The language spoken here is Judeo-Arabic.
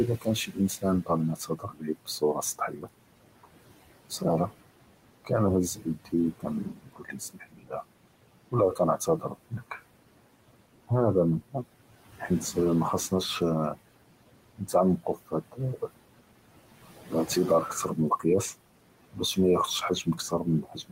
אלא כאן שי אינסאן קאל אנכ תחדר מעאיה בצ’ורפה סאתחיה, בסחרה כאן נהז ידי ו כנקולכ סמחל ליא ו קאלו כנתעתר מנכ, האדא מקאן חית מחרנסנאש נתעמקו פ תי אלעיטתראד אכ’תר מן אלקיאס באש מיכ’כאש.